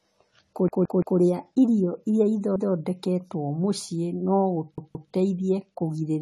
Kũrĩa irio iria ithondeketwo mũciĩ no gũteithie kũgirĩrĩria